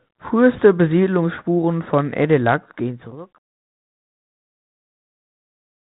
Früheste Besiedlungsspuren von Eddelak gehen zurück bis in die Römische Kaiserzeit.